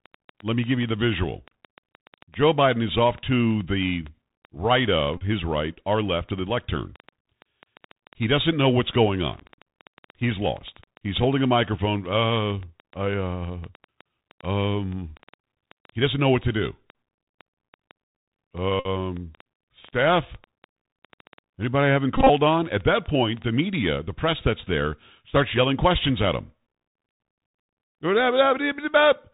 let me give you the visual. Joe Biden is off to the right of, his right, our left of the lectern. He doesn't know what's going on. He's lost. He's holding a microphone. Uh, I, uh, um, he doesn't know what to do. Um, staff, anybody I haven't called on? At that point, the media, the press that's there, starts yelling questions at him. Because